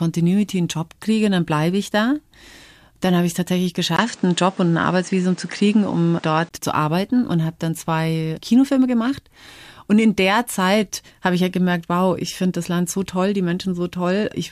Continuity einen Job kriege, dann bleibe ich da. Dann habe ich es tatsächlich geschafft, einen Job und ein Arbeitsvisum zu kriegen, um dort zu arbeiten und habe dann zwei Kinofilme gemacht. Und in der Zeit habe ich ja halt gemerkt, wow, ich finde das Land so toll, die Menschen so toll, ich